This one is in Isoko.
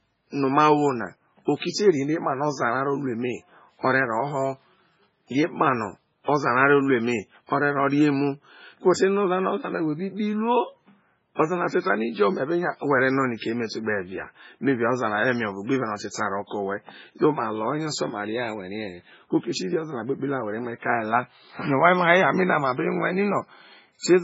ok e ̄ ti rie wo̱ re mui eka e̱la be rue̱ nio eza